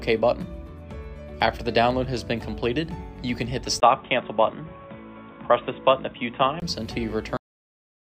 OK button. After the download has been completed, you can hit the Stop Cancel button. Press this button a few times until you return screen.